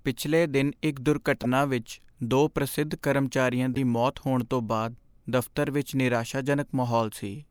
ਪਿਛਲੇ ਦਿਨ ਇੱਕ ਦੁਰਘਟਨਾ ਵਿੱਚ ਦੋ ਪ੍ਰਸਿੱਧ ਕਰਮਚਾਰੀਆਂ ਦੀ ਮੌਤ ਹੋਣ ਤੋਂ ਬਾਅਦ ਦਫ਼ਤਰ ਵਿੱਚ ਨਿਰਾਸ਼ਾਜਨਕ ਮਾਹੌਲ ਸੀ।